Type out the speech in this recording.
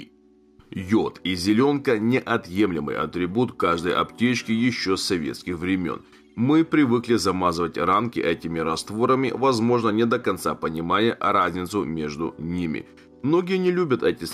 Йод и зеленка – неотъемлемый атрибут каждой аптечки еще с советских времен. Мы привыкли замазывать ранки этими растворами, возможно, не до конца понимая разницу между ними – Многие не любят эти